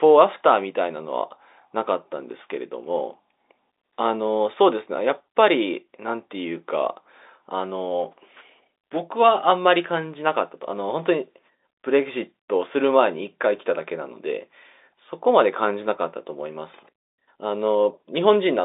ォーアフターみたいなのはなかったんですけれども、あの、そうですね。やっぱり、なんていうか、あの、僕はあんまり感じなかったと。あの、本当にブレグジットをする前に一回来ただけなので、そこまで感じなかったと思いますね。あの、日本人な